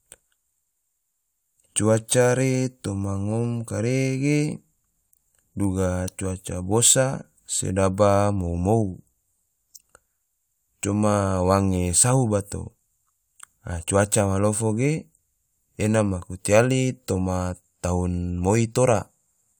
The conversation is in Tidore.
Cuaca re toma ngom kare ge, duga cuaca bosa sedaba mou-mou, coma wange sahu bato, a cuaca malofo ge, ena maku tiali toma tahun moi tora.